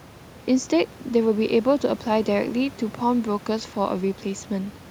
instead they will be able to apply directly to pawnbrokers for a replacement